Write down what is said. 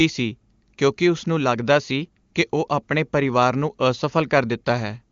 ਸੀ ਕਿਉਂਕਿ ਉਸਨੂੰ ਲੱਗਦਾ ਸੀ ਕਿ ਉਹ ਆਪਣੇ ਪਰਿਵਾਰ ਨੂੰ ਅਸਫਲ ਕਰ ਦਿੱਤਾ ਹੈ।